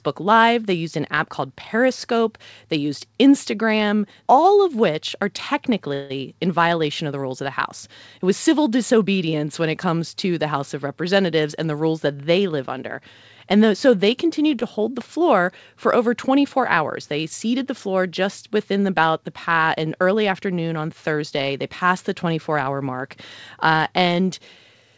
Live, they used an app called Periscope, they used Instagram, all of which are technically in violation of the rules of the House. It was civil disobedience when it comes to the House of Representatives and the rules that they live under. And the, so they continued to hold the floor for over 24 hours. They ceded the floor just within about the pat in early afternoon on Thursday. They passed the 24 hour mark. Uh, and